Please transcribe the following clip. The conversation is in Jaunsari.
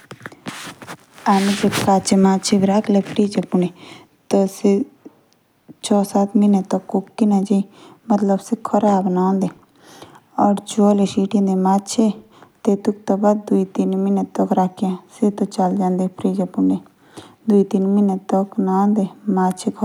हमे जे कच्ची माची बी रखले फ्रिज़ मुज़। तबे से छः या सात महीने तक कोई ना जाई। ना सी ख़राब होंदी। या पकिये मची ठीकड़ी